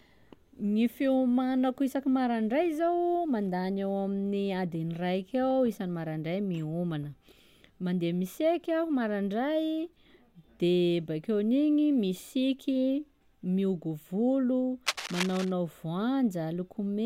Gny fiomanako isaky marandray zô mandany eo amin'ny adiny raika eo isany marandray miomana, mandeha miseky aho marandray de bakeon'iny misiky, mihogo volo, manaonao voanja, lokomena,